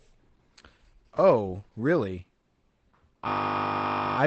Oh, really? I